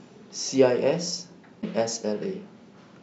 C I S and S L A